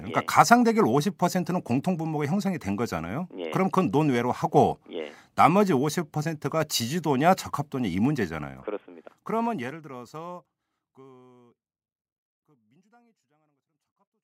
그러니까 예. 가상 대결 50%는 공통 분모가 형성이 된 거잖아요. 예. 그럼 그건 논외로 하고 예. 나머지 50%가 지지도냐 적합도냐 이 문제잖아요. 그렇습니다. 그러면 예를 들어서 그그 그 민주당이 주장하는 것처럼 적합도